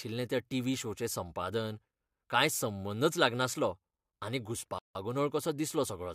आशिल्लें त्या टीव्ही शोचें संपादन. कांय संबंदच लागनासलो आनी घुसपागोंदळ कसो दिसलो सगळोच.